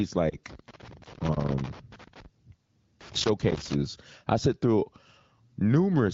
like um, showcases, I sit through numerous